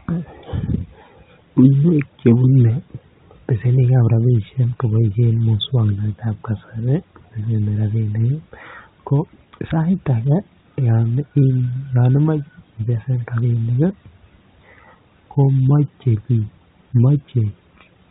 Uinwek chebune besenik ab rabisiek koboisien moswoknatet ab kasari ne iyumi rabinik ko sait age yon imoche ibesen rabinik ko moche bik